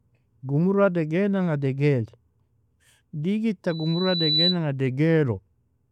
Gumura degen'nga degerl, Digitta gumura degen'nga degero.